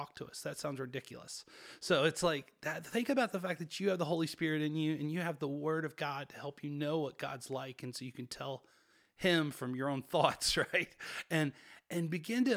to us. That sounds ridiculous. So it's like that, think about the fact that you have the Holy Spirit in you and you have the word of God to help you know what God's like and so you can tell him from your own thoughts, right? And and begin to